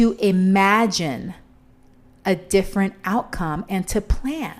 imagine a different outcome and to plan.